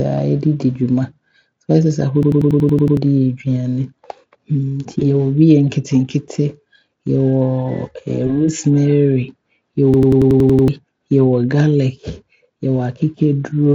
a yɛde di dwuma, spieces ahodoɔ yɛde yɛ aduane, nti yɛwɔ bi yɛ nketenkete, yɛwɔ rosemary, yɛwɔ yɛwɔ garlic, yɛwɔ kakaduro,